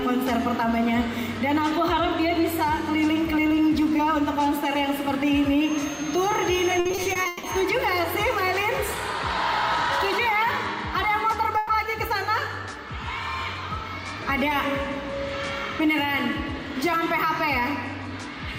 konser pertamanya. Dan aku harap dia bisa keliling-keliling juga untuk konser yang seperti ini. Tour di Indonesia, setuju gak sih Mylins? Setuju ya? Ada yang mau terbang lagi ke sana? Ada. Beneran, jangan PHP ya.